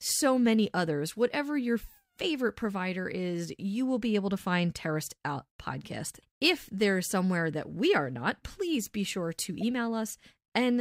so many others. Whatever your favorite provider is, you will be able to find Terraced Out Podcast. If there's somewhere that we are not, please be sure to email us and